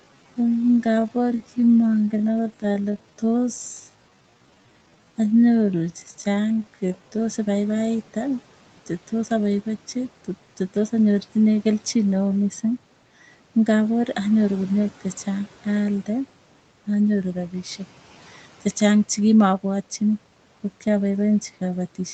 Ko kingapor kokimangen akot ale tos anyuru chechang chetos ipaipaita. Chetos apaipachi chetos anyorchinee kelchin neo, misiing kingapor anyoru kuniok chechang alde anyoru rapisyek chechang chikimapwotchini ko kiapapanchi kapatishet